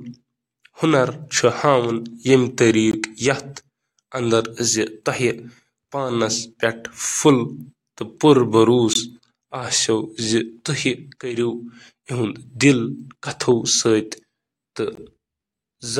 خٲطرٕ ناوٲقِف ٲسِتھ۔